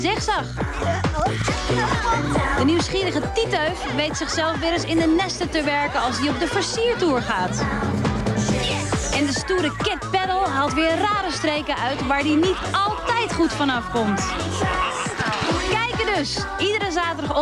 zigzag. De nieuwsgierige Titeuf weet zichzelf weer eens in de nesten te werken als hij op de versiertour gaat. En de stoere Kit Paddle haalt weer rare streken uit waar hij niet altijd goed vanaf komt. Plus. Iedere zaterdagochtend